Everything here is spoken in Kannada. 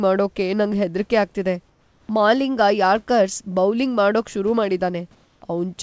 ಮಾಡೋಕೆ ನಂಗ್ ಹೆದ್ರಿಕೆ ಆಗ್ತಿದೆ. ಮಾಲಿಂಗ ಯಾರ್ಕರ್ಸ್ ಬೌಲಿಂಗ್ ಮಾಡೋಕ್ ಶುರು ಮಾಡಿದಾನೆ, ಅವ್ನ್